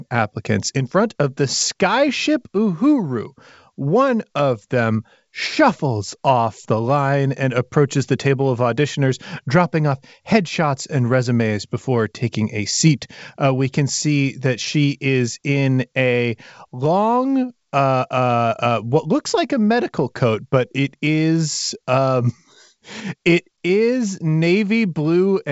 applicants in front of the skyship Uhuru. One of them shuffles off the line and approaches the table of auditioners, dropping off headshots and resumes before taking a seat. Uh, we can see that she is in a long, uh, uh, uh what looks like a medical coat, but it is, um, it is navy blue